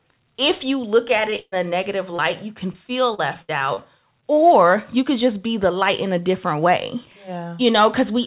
if you look at it in a negative light, you can feel left out or you could just be the light in a different way. Yeah. You know, cuz we